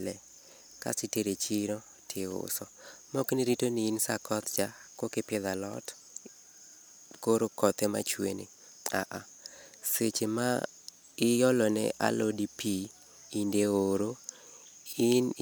kasitero e chiro to iuso. Mok ni irito ni in sa koth cha kokipidho alot koro koth ema chuene, aaah seche ma iolo ne alodi pii kinde oro in